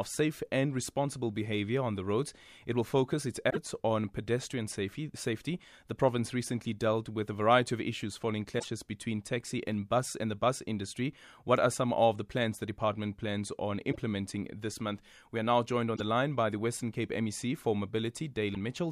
of safe and responsible behavior on the roads. It will focus its efforts on pedestrian safety. safety. The province recently dealt with a variety of issues following clashes between taxi and bus and the bus industry. What are some of the plans the department plans on implementing this month? We are now joined on the line by the Western Cape MEC for Mobility, Daylin Mitchell.